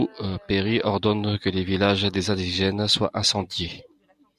Perry ordonne que les villages des indigènes soient incendiés.